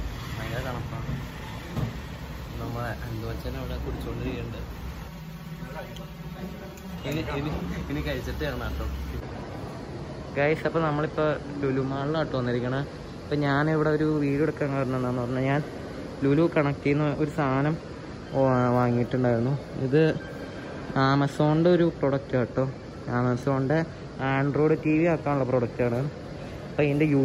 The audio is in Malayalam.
ഭയങ്കര തണുപ്പാണ് നമ്മളെ അന്തുവച്ചൻ അവിടെ കുടിച്ചോണ്ടിരിക്കുന്നുണ്ട് ഇനി കഴിച്ചിട്ട് കാണാം കേട്ടോ ഗൈസ് അപ്പോൾ നമ്മളിപ്പോൾ ലുലുമാളിലാട്ടോ വന്നിരിക്കണേ അപ്പോൾ ഇവിടെ ഒരു വീഡിയോ എടുക്കാൻ കാരണം എന്താണെന്ന് പറഞ്ഞാൽ ഞാൻ ലുലു കണക്ട് ചെയ്യുന്ന ഒരു സാധനം വാങ്ങിയിട്ടുണ്ടായിരുന്നു ഇത് ആമസോണിന്റെ ഒരു പ്രൊഡക്റ്റ് കേട്ടോ ആമസോണിന്റെ ആൻഡ്രോയിഡ് ടി വി ആക്കാനുള്ള പ്രൊഡക്റ്റാണ് അപ്പോൾ ഇതിന്റെ